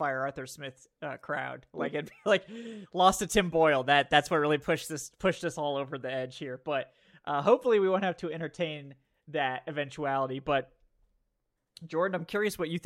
Fire Arthur Smith uh, crowd. Like it like lost to Tim Boyle. That that's what really pushed this pushed us all over the edge here. But uh, hopefully we won't have to entertain that eventuality. But Jordan, I'm curious what you